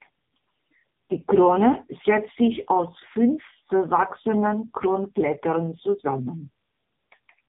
Die Krone setzt sich aus fünf verwachsenen Kronblättern zusammen.